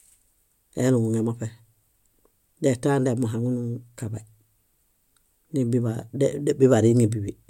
eluuŋe moṗe. Detã dee muhaŋunukaḃay bariŋe bíḃi.